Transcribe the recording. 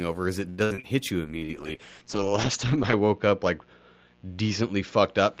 hangover is it doesn't hit you immediately. So the last time I woke up like decently fucked up